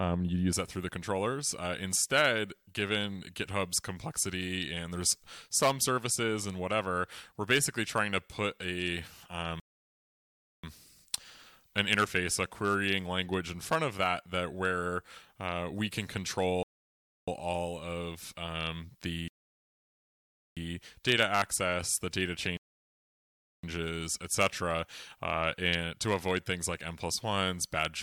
Um, you use that through the controllers. Uh, instead, given GitHub's complexity and there's some services and whatever, we're basically trying to put a um, an interface, a querying language in front of that that where uh, we can control all of um, the data access, the data changes, etc., uh, and to avoid things like n plus ones, bad